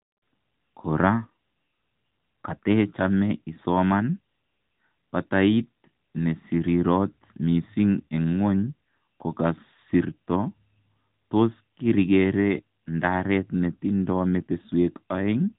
Kora katechame isomaan :Batayiit 'nesirirot missing' en ngwony kokasirto tos kirikeree ndareet netindo metisweek aeng?